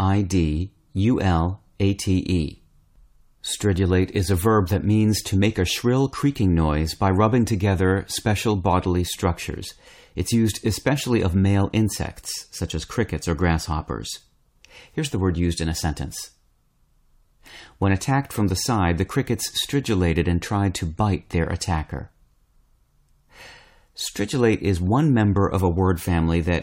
I D U L A T E. Stridulate is a verb that means to make a shrill creaking noise by rubbing together special bodily structures. It's used especially of male insects, such as crickets or grasshoppers. Here's the word used in a sentence. When attacked from the side, the crickets stridulated and tried to bite their attacker. Stridulate is one member of a word family that